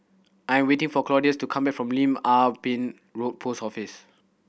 I'm waiting for Claudius to come back from Lim Ah Pin Road Post Office